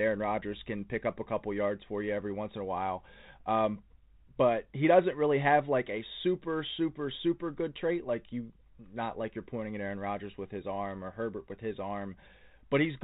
Aaron Rodgers can pick up a couple yards for you every once in a while. Um, but he doesn't really have like a super, super, super good trait. Like you, not like you're pointing at Aaron Rodgers with his arm or Herbert with his arm, but he's